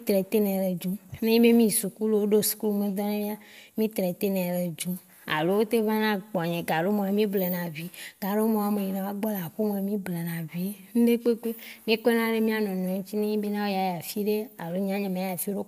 traiter nɛ le dzo. Ne me mí me yi sukulu ne o ɖo sukulu be dɔ na mía, mí traiter nɛ le dzu alo o te va na kpɔa gaɖome mí ble na vi. Gaɖomea me yi na wa gbɔ le aƒe me mí ble na vi, ŋɖe kpekpe. Mí kpeɖe na mía nɔnɔ wo ŋtsi. Ne enyi be na o ya yi afiɖe alo nya nye me ya yi afiɖe